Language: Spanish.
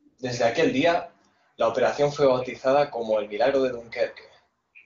Desde aquel día, la operación fue bautizada como "El Milagro de Dunkerque".